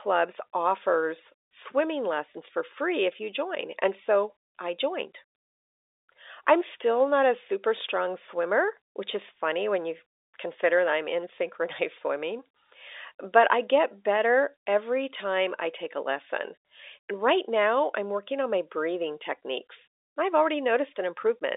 clubs offers swimming lessons for free if you join. And so I joined. I'm still not a super strong swimmer, which is funny when you consider that I'm in synchronized swimming. But I get better every time I take a lesson. And right now, I'm working on my breathing techniques. I've already noticed an improvement.